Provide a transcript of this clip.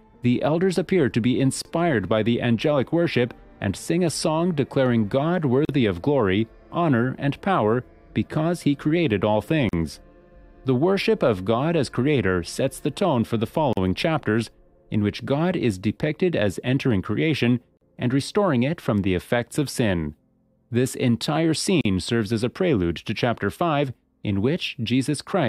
the elders appear to be inspired by the angelic worship and sing a song declaring God worthy of glory, honor, and power because he created all things. The worship of God as creator sets the tone for the following chapters, in which God is depicted as entering creation and restoring it from the effects of sin. This entire scene serves as a prelude to chapter 5, in which Jesus Christ